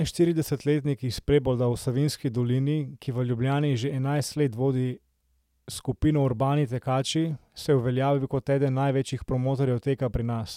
Dvainštiridesetletnik iz Prebolda v Savinjski dolini, ki v Ljubljani že enajst let vodi skupino Urbani tekači, se je uveljavil kot eden največjih promotorjev teka pri nas.